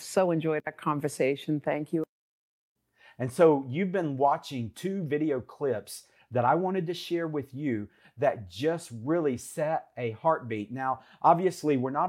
so enjoyed our conversation. Thank you. And so you've been watching two video clips that I wanted to share with you that just really set a heartbeat. Now, obviously, we're not